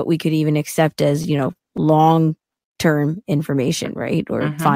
we could even accept as, you know, long term information, right? Or mm-hmm.